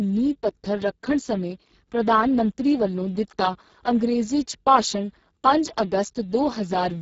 ਨੀਂਹ ਪੱਥਰ ਰੱਖਣ ਸਮੇਂ ਪ੍ਰਧਾਨ ਮੰਤਰੀ ਵੱਲੋਂ ਦਿੱਤਾ ਅੰਗ੍ਰੇਜ਼ੀ 'ਚ ਭਾਸ਼ਣ ਪੰਜ ਅਗਸਤ, ਦੋ ਹਜ਼ਾਰ